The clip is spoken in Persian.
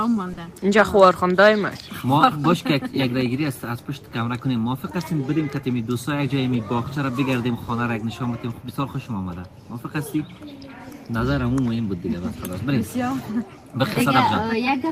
مانده اینجا خوار خانده ما باش که یک رایگیری است از پشت کمره کنیم موافق هستیم بریم کتیمی دوستا یک جایی می باغچه را بگردیم خانه را یک نشان بتیم بسیار خوشم آمده موافق هستی نظرم اون مهم بود دیگه بس خلاص بریم بسیار بخیر صدف جان یک